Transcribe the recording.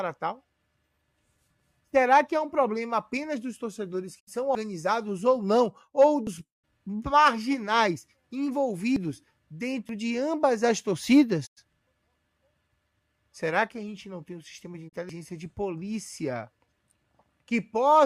para tal? Será que é um problema apenas dos torcedores que são organizados ou não, ou dos marginais envolvidos dentro de ambas as torcidas? Será que a gente não tem um sistema de inteligência de polícia que possa